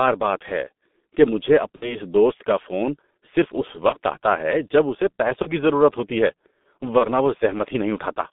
بات ہے کہ مجھے اپنے اس دوست کا فون صرف اس وقت آتا ہے جب اسے پیسوں کی ضرورت ہوتی ہے ورنہ وہ زحمت ہی نہیں اٹھاتا۔